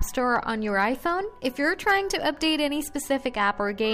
Store on your iPhone? If you're trying to update any specific app or game